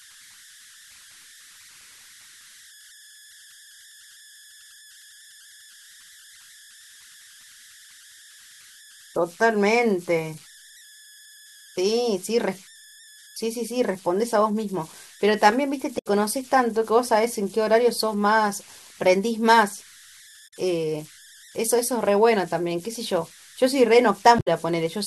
Totalmente. Sí, sí, res- sí, sí, sí, respondes a vos mismo. Pero también, viste, te conoces tanto que vos sabés en qué horario sos más, rendís más. eh, eso, eso es re bueno también, qué sé yo. Yo soy re noctámbula, ponele. Yo